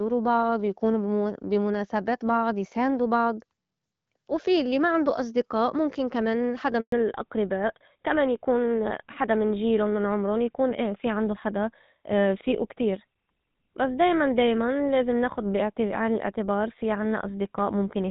يزورو بعض، يكونو بي- م- بي مُناسبات بعض، يساندو بعض، وفي الّي ما عندو أصدقاء مُمكن كمان حدا الأقرباء كمان يكون حدا من جيلٌ من عمرُن يكون إيه في عندو حدا رفيئو كتير بس دايماً- دايماً لازم ناخُد بي- إعتب- بي عين الأعتبار في عنّا أصدقاء مُمكن